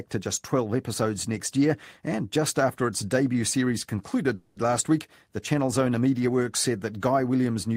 to just 12 episodes next year, and just after its debut series concluded last week, the channel's owner MediaWorks said that Guy Williams New